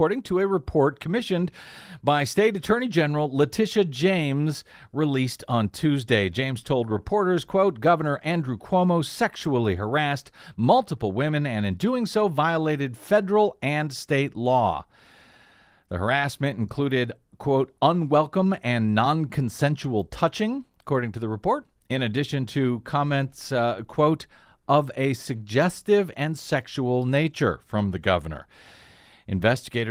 according to a report commissioned by State Attorney General Letitia James, released on Tuesday. James told reporters, quote, Governor Andrew Cuomo sexually harassed multiple women and in doing so violated federal and state law. The harassment included quote, unwelcome and non consensual touching, according to the report, in addition to comments, uh, quote, of a suggestive and sexual nature from the governor. Investigators